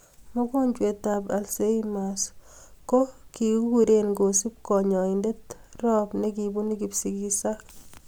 Mogonjwet ap Alzheimers ko kikikuree kosup kanyaindet rop nekipunu kipsigak